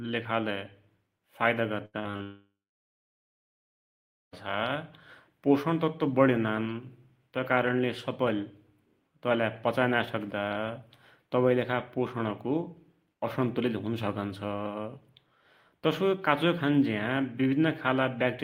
फाइदा गद्दान् भुण्यापाछा पोषण तत्व बढी हुनान्, तै कारणले सप्पैले तैलाई पचाइ नाइ सक्दा, तबैकिलेखा पोषणको असन्तुलित होन सकुन्छ । तसोइ काचोइ खान्ज्या विभिन्न खालका व्याक्टेरिया